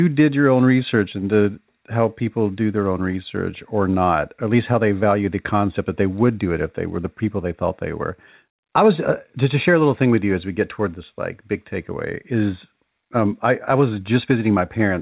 did your own research and did how people do their own research or not, or at least how they value the concept that they would do it if they were the people they thought they were. I was uh, to, to, share a little thing with you as we get toward this like big takeaway is um, I, I was just visiting my parents